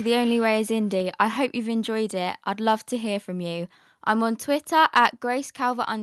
The Only Way is Indie. I hope you've enjoyed it. I'd love to hear from you. I'm on Twitter at Grace Calvert